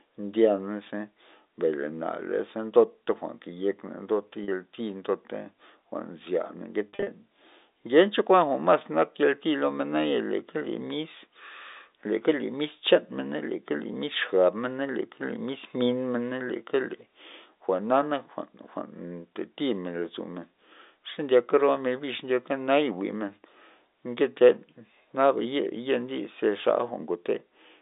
Ndyanaza mbay le naza ndota jwa'n nke yekna ndota yalti ndota jwa'n nzyana nketen ngencho jwa'n mas yati lo men naya le mis le miska na le mis xabmen ka gabmen le miska min mena le miska jwa'na nak jwa'n- jwa'n nta timen lozomen xe ndyaka roa men bix na naya jwi'men nketen naba yen yiz xa jwa'n ngote